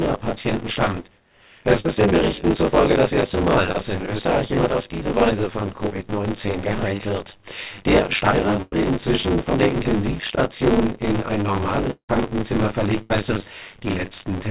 Corona-Patienten stammt es ist den Berichten zufolge das erste Mal, dass in Österreich jemand auf diese Weise von Covid-19 geheilt wird. Der Steirer wurde inzwischen von der Intensivstation in ein normales Krankenzimmer verlegt, heißt es. Die letzten